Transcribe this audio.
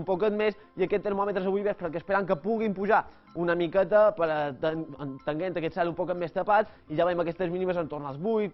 poquet més i aquest termòmetre avui vespre que esperant que puguin pujar una miqueta per tenguent aquest cel un poquet més tapat i ja veiem aquestes mínimes en torn als 8,